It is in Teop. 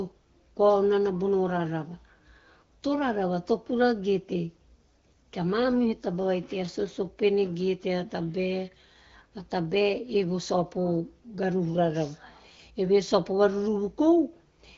kao nana bono varava, to varava, to puragete tea mamihu taba vai tea sosopene ge tea tabae. Tea tabae eve o sopo garhu rarava. Evehe o sopo varuruvu kou